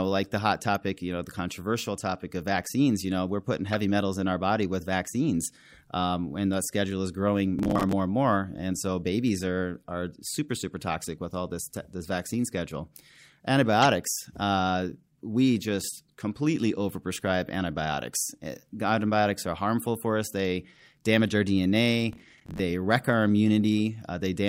like the hot topic, you know, the controversial topic of vaccines, you know, we're putting heavy metals in our body with vaccines. Um, and the schedule is growing more and more and more. And so babies are, are super, super toxic with all this, t- this vaccine schedule. Antibiotics, uh, we just completely overprescribe antibiotics. Eh, antibiotics are harmful for us. They damage our DNA. They wreck our immunity. Uh, they